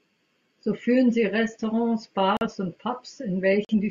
So führen sie Restaurants, Bars und Pubs, in welchen die